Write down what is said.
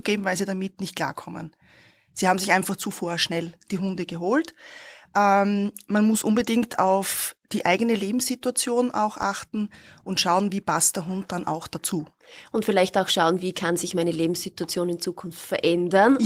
weil sie damit nicht klarkommen. Sie haben sich einfach zuvor schnell die Hunde geholt. Ähm, man muss unbedingt auf die eigene Lebenssituation auch achten und schauen, wie passt der Hund dann auch dazu und vielleicht auch schauen, wie kann sich meine Lebenssituation in Zukunft verändern. Und